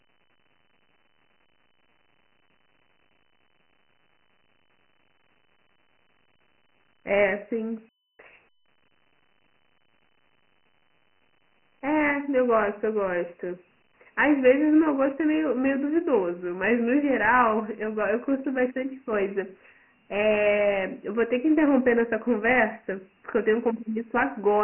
É, sim. É, eu gosto, eu gosto. Às vezes o meu gosto é meio, meio duvidoso, mas no geral eu, go- eu curto bastante coisa. É, eu vou ter que interromper nossa conversa, porque eu tenho um compromisso agora,